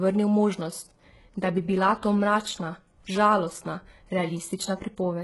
zavrnil možnost, da bi bila to mračna, žalostna realistična pripoved.